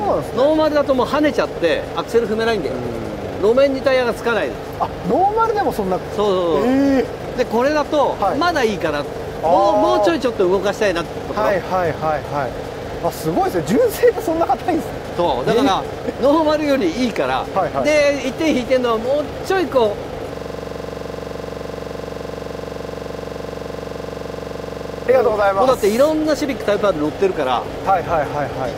なんです、ね、ノーマルだともう跳ねちゃってアクセル踏めないんだよ路面にタイヤがつかないあノーマルでもそんなそうそうそう、えー、でこれだとまだいいかな、はい、もうもうちょいちょっと動かしたいなってことはいはいはいはいあすごいですね純正でそんな硬いんですねそうだから、ノーマルよりいいからはい、で1点引いてるのはもうちょいこうりがとうございますだっていろんなシビックタイプ R 乗ってるからはいはいはいは